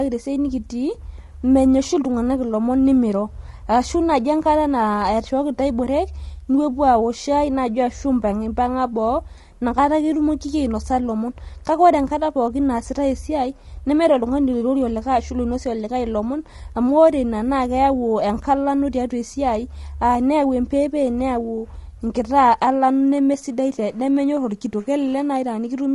te siaai nikitii, menya oshi ltunganak lomon nemiro ashu enaaji enkare naishooki ntae bureek nipopo aok ishai naaji ashu amu impang'a boo, inakata ake itumokiki ainosa lomon, kake ore enkata pookin aneasitai esiai nemeeta oltungani oirorie likae ashu loinosie likai lomon amu oreina naa keyau enkalano teatua esiaai neau empepeni neauu inkto alano nemenyorr olkitok, kelelek naa ata inikitumi